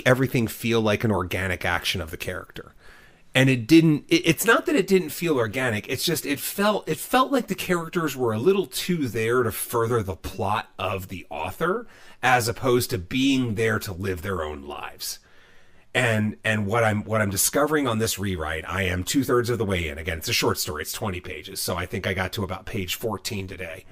everything feel like an organic action of the character and it didn't it, it's not that it didn't feel organic it's just it felt it felt like the characters were a little too there to further the plot of the author as opposed to being there to live their own lives and and what i'm what i'm discovering on this rewrite i am two-thirds of the way in again it's a short story it's 20 pages so i think i got to about page 14 today